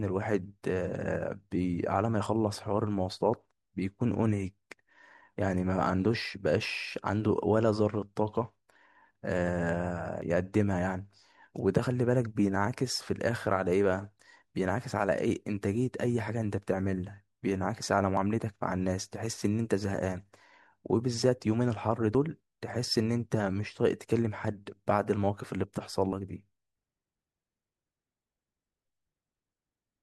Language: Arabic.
الواحد آه، بي- على ما يخلص حوار المواصلات بيكون أنهك يعني ما عندوش بقاش عنده ولا ذرة طاقة آه، يقدمها يعني وده خلي بالك بينعكس في الآخر على إيه بقى بينعكس على إيه إنتاجية أي حاجة أنت بتعملها بينعكس على معاملتك مع الناس تحس إن أنت زهقان وبالذات يومين الحر دول تحس إن أنت مش طايق تكلم حد بعد المواقف اللي بتحصل لك دي